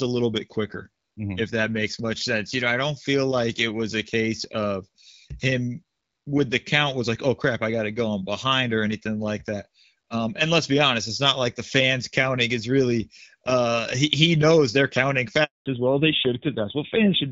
a little bit quicker, mm-hmm. if that makes much sense. You know, I don't feel like it was a case of him with the count was like, oh crap, I got to go. behind or anything like that. Um, and let's be honest, it's not like the fans counting is really. Uh, he, he knows they're counting fast as well. They should because that's what fans should